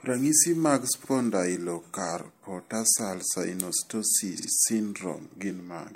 Ranyi mag Spondylocarpotarsal synostosis syndrome gin mage?